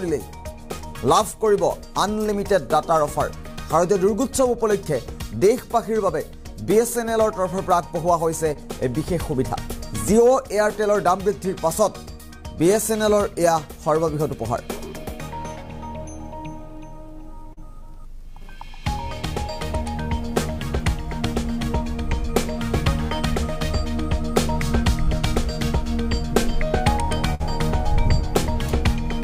কৰিলেই লাভ কৰিব আনলিমিটেড ডাটাৰ অফাৰ শাৰদীয় দুৰ্গোৎসৱ উপলক্ষে দেশবাসীৰ বাবে বি এছ এন এলৰ তৰফৰ পৰা আগবঢ়োৱা হৈছে এই বিশেষ সুবিধা জিঅ' এয়াৰটেলৰ দাম বৃদ্ধিৰ পাছত বি এছ এন এলৰ এয়া সৰ্ববৃহৎ উপহাৰ